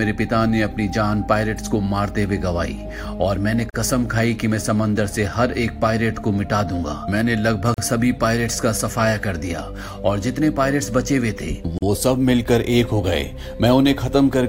मेरे पिता ने अपनी जान पायरेट्स को मारते हुए गवाई और मैंने कसम खाई कि मैं समंदर से हर एक पायरेट को मिटा दूंगा मैंने लगभग सभी पायरेट्स का सफाया कर दिया और जितने पायरेट्स बचे हुए थे वो सब मिलकर एक हो गए मैं उन्हें खत्म करके